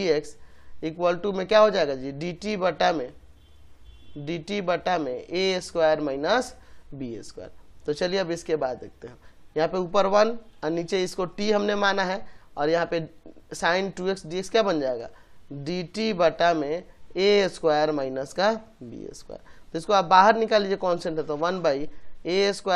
x equal to में क्या हो जाएगा जी डी टी बटा में डी टी बटा में ए स्क्वायर माइनस बी स्क्वायर तो चलिए अब इसके बाद देखते हैं यहाँ पे ऊपर वन और नीचे इसको टी हमने माना है और यहाँ पे साइन टू एक्स डी क्या बन जाएगा डी टी बटा में ए स्क्वायर माइनस का बी स्क्वायर तो इसको आप बाहर निकाल लीजिए कॉन्सेंट है तो वन बाई ए स्क्वायर